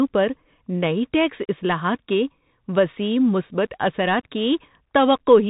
پر نئی ٹیکس اصلاحات کے وسیع مثبت اثرات کی توقع ہی